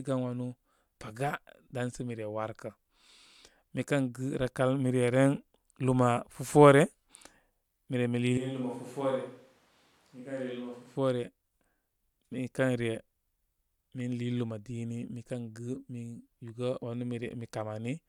gaygan wanu paga dam sə mi re warkə. Mikəngi, rəkal mi reren luma futone. Mi re mi liilin luma futone mikən re luma fufore, mi kə re, min lii luma dini mikən gɨ, min yugə wanu mi re mi kam ami.